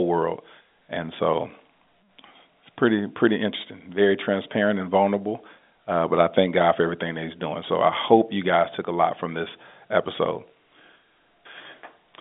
world. And so it's pretty, pretty interesting, very transparent and vulnerable. Uh, but I thank God for everything that He's doing. So I hope you guys took a lot from this episode.